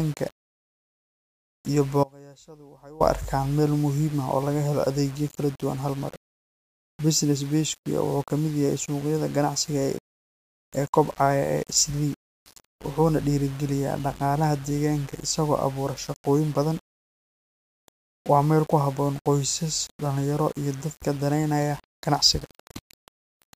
iyo u arkaan meel muhiim ah oo laga helayo adeegyo kala duwan hal mar. Business Bay Square wuxuu ka mid yahay suuqyada ganacsi ee kobcaya ee Islii, wuxuuna dhiirrigeliyaa dhaqaalaha deegaanka isagoo abuura shaqooyin badan. Waa meel ku habboon qoysas, dhalinyaro iyo dadka danaynaya ganacsiga.